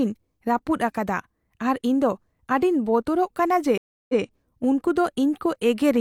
ᱨᱟᱹᱯᱩᱫ ᱟᱠᱟᱫᱟ ᱟᱨ ᱤᱧ ᱫᱚ ᱟᱹᱰᱤᱧ ᱵᱚᱛᱚᱨᱚᱜ ᱠᱟᱱᱟ ᱡᱮ ᱩᱝᱠᱩ ᱫᱚ ᱤᱧ ᱠᱚ ᱮᱜᱮᱨᱤᱧᱟ